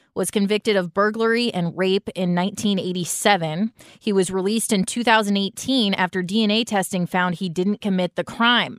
was convicted of burglary and rape in 1987. He was released in 2018 after DNA testing found he didn't commit the crime.